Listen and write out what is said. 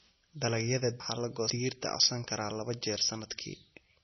Dalagyada digirta waxaa la goosan karaa laba jeer sannadkii.